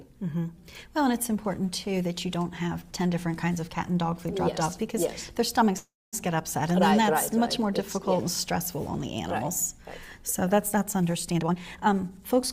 Mm -hmm. Well, and it's important too that you don't have 10 different kinds of cat and dog food dropped yes. off because yes. their stomachs get upset, and right, then that's right, much right. more difficult yes. and stressful on the animals. So that's that's understandable. And um, folks